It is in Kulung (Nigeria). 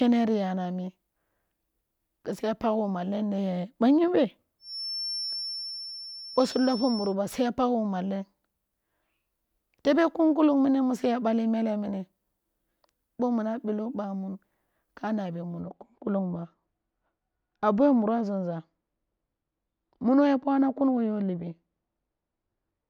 kyḛnḛ m yana amii ki su ya pagh wan malḛnoḛ banyinbi? Bo su lọppi muru bas u ya pagh wan malen tebe kan kulung mini mu siya bale mele mini bo mini abilo bamun ka nabi mundi kun kulung ba a bo muru a zumza, muno ya bwana kun wo yo libi.